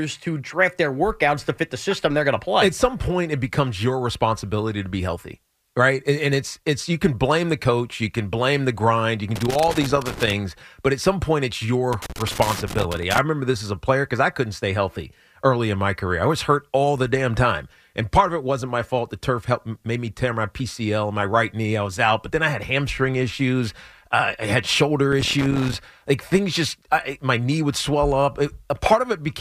to draft their workouts to fit the system they're going to play. At some point, it becomes your responsibility to be healthy, right? And it's it's you can blame the coach, you can blame the grind, you can do all these other things, but at some point, it's your responsibility. I remember this as a player because I couldn't stay healthy early in my career. I was hurt all the damn time. And part of it wasn't my fault. The turf helped made me tear my PCL, my right knee. I was out, but then I had hamstring issues. I had shoulder issues. Like things just, I, my knee would swell up. It, a part of it